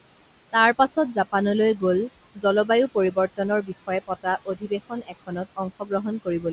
তাৰ পাছত জাপানলৈ গল জলবায়ু পৰিবৰ্তনৰ বিষয়ে পতা অধিৱেশন এখনত অংশগ্ৰহণ কৰিবলৈ